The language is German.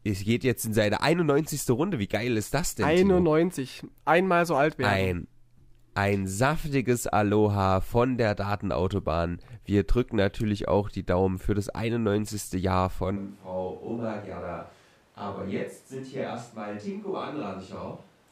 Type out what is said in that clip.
es geht jetzt in seine 91. Runde. Wie geil ist das denn? 91. Timo? Einmal so alt werden. Ein, ein saftiges Aloha von der Datenautobahn. Wir drücken natürlich auch die Daumen für das 91. Jahr von Frau Oma Gerda. Aber jetzt sind hier erstmal Tinko Anrancher.